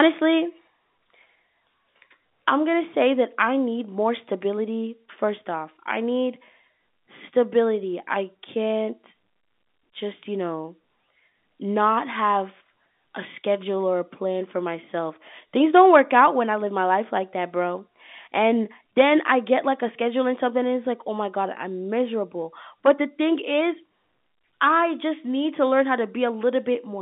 Honestly, I'm going to say that I need more stability, first off. I need stability. I can't just, you know, not have a schedule or a plan for myself. Things don't work out when I live my life like that, bro. And then I get like a schedule and something, and it's like, oh my God, I'm miserable. But the thing is, I just need to learn how to be a little bit more